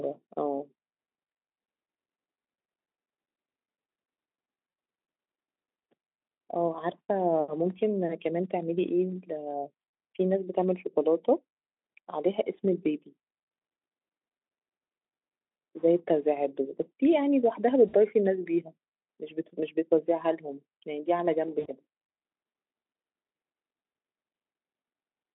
اه اه عارفة ممكن كمان تعملي ايه ل- في ناس بتعمل شوكولاتة عليها اسم البيبي زي التوزيعات بس بس دي يعني لوحدها بتضيفي الناس بيها مش بت... مش بتوزعها لهم يعني دي على جنب كده